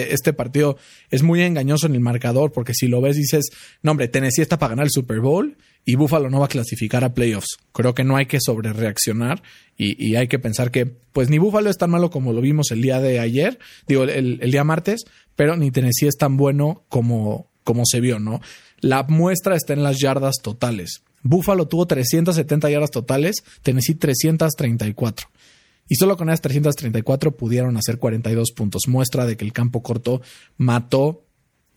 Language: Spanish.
que este partido es muy engañoso en el marcador porque si lo ves dices, no hombre, Tennessee está para ganar el Super Bowl y Buffalo no va a clasificar a playoffs. Creo que no hay que sobrereaccionar y, y hay que pensar que pues ni Buffalo es tan malo como lo vimos el día de ayer, digo el, día martes, pero ni Tennessee es tan bueno como, como se vio, ¿no? La muestra está en las yardas totales. Buffalo tuvo 370 yardas totales, Tennessee 334 y solo con esas 334 pudieron hacer 42 puntos, muestra de que el campo corto mató